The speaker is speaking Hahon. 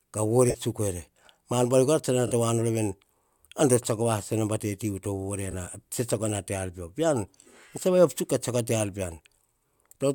ka vore tsuk ere mar buar veri tsa ra nata woa nora veni, yian to tsiako va sata nom pa ti vui to vovore na to, tse tsiako na te ar pio. Pean tsa vai op tsuk ka tsiako tsuk te ar pean. Kita onto